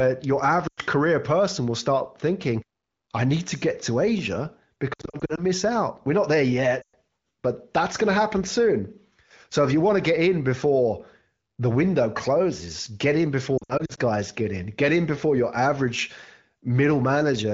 where your average career person will start thinking, I need to get to Asia because I'm going to miss out. We're not there yet, but that's going to happen soon. So if you want to get in before the window closes, get in before those guys get in. Get in before your average middle manager